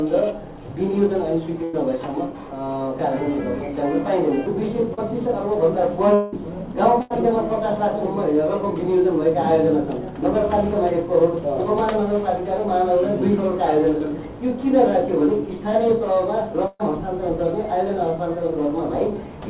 मापदण्ड विनियोजन ऐन स्वीकृत नभएसम्म कार्यान्वयन गर्न पाइँदैन दुई सय पच्चिस अर्बभन्दा बढी गाउँपालिकामा पचास लाखसम्म रकम विनियोजन भएका आयोजना छन् नगरपालिकामा एक करोड उपमहानगरपालिका र महानगरलाई दुई करोडका आयोजना छन् यो किन राख्यो भने स्थानीय तहमा रकम हस्तान्तरण गर्ने आयोजना हस्तान्तरण गर्नलाई